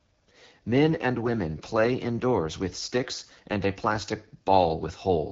Men and women play indoors with sticks and a plastic ball with holes.